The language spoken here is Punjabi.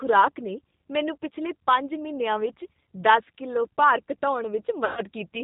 ਖ਼ੁਰਾਕ ਨੇ ਮੈਨੂੰ ਪਿਛਲੇ ਪੰਜ ਮਹੀਨਿਆਂ ਵਿੱਚ ਦਸ ਕਿਲੋ ਭਾਰ ਘਟਾਉਣ ਵਿੱਚ ਮਦਦ ਕੀਤੀ